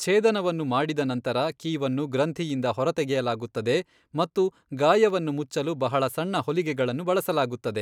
ಛೇದನವನ್ನು ಮಾಡಿದ ನಂತರ, ಕೀವನ್ನು ಗ್ರಂಥಿಯಿಂದ ಹೊರತೆಗೆಯಲಾಗುತ್ತದೆ ಮತ್ತು ಗಾಯವನ್ನು ಮುಚ್ಚಲು ಬಹಳ ಸಣ್ಣ ಹೊಲಿಗೆಗಳನ್ನು ಬಳಸಲಾಗುತ್ತದೆ.